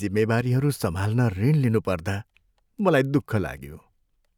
जिम्मेवारीहरू सम्हाल्न ऋण लिनुपर्दा मलाई दुःख लाग्यो।